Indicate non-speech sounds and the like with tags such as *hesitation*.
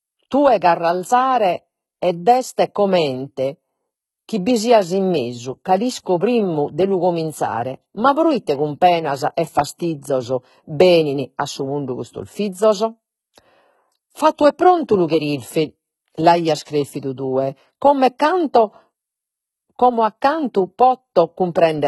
tue carralzare ed est comente chi bi siat in mesu ca l'isco primmu de lu cominzare ma proite cun penas e fastizos benin a su mundu custos fizos. Fattu e prontu *hesitation* l'aias chelfidu tue, como e *hesitation* como a cantu poto cumprendere